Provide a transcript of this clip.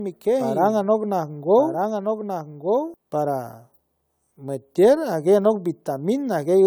mikeji paran anop najnguown para metier agueoy vitamina agueoy